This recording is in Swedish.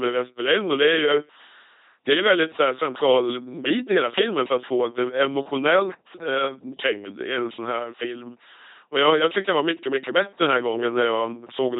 med Vesperlynd och det är ju det är ju väldigt så här, central bit i hela filmen för att få ett emotionellt eh, tyngd i en sån här film. Och jag, jag, tyckte det var mycket, mycket bättre den här gången när jag såg